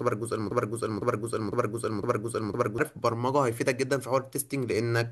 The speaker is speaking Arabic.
يعتبر بتعرف برمجه هيفيدك جدا في حوار التستنج لانك